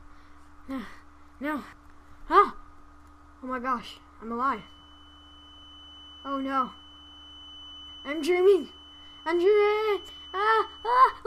No. No. Huh? Oh my gosh, I'm alive. Oh no. I'm dreaming. I'm dreaming. Ah, ah,